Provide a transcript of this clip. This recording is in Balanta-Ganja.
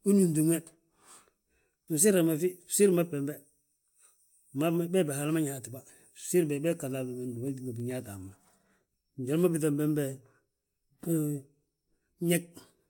wi númtin we, nsirra fi bsiri ma bembe, ma ba bee ma Haala ma ñaati bà. Bsiri be, bee bgaŧi halam ba, wee tinga binyaate hamma. Njali ma ubiiŧa bembe, ho, ñeg,